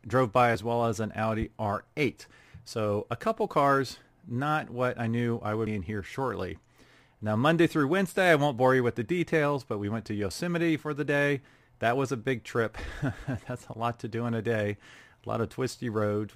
drove by as well as an Audi R8. So a couple cars, not what I knew I would be in here shortly. Now, Monday through Wednesday, I won't bore you with the details, but we went to Yosemite for the day. That was a big trip. That's a lot to do in a day. A lot of twisty roads.